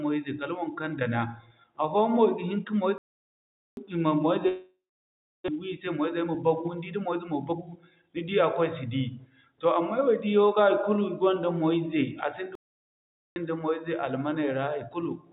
wankan dana. Afooyaŋ mo i ga hin ka mo ize mo ize Nidi da mo ize ma bagu, nidi da mo ize mo bagu a kway si di. Toh amma aiwo diyayaŋ ga ikulu i gonda mo ize, a sinda sinda mo ize almaney ra ikulu.